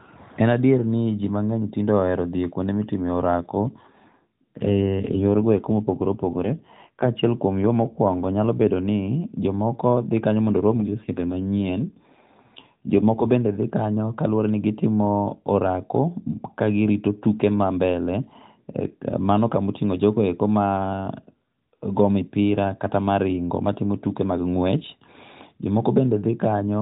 En adieri ni ji mange'ny tinde ohero thi kwuonde ma itime orako e yor go eko mopogore opogore ka chiel kuom yo mokuongo nyalo bedo ni jomoko thi kanyo mondo orom gi osiepe manyien, jomoko bende thi kanyo kaluwore ni gitimo orako kagirito tuke mambele mano kama otingo' jogo eko ma go mipira kata maringo matimo tuke mag ng'wech, jomoko bende thi kanyo